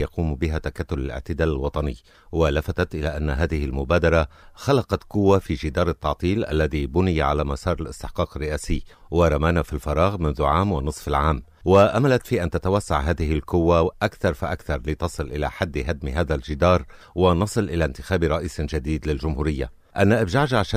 يقوم بها تكتل الاعتدال الوطني ولفتت إلى أن هذه المبادرة خلقت قوة في جدار التعطيل الذي بني على مسار الاستحقاق الرئاسي ورمانا في الفراغ منذ عام ونصف العام وأملت في أن تتوسع هذه القوة أكثر فأكثر لتصل إلى حد هدم هذا الجدار ونصل إلى انتخاب رئيس جديد للجمهورية النائب جعجع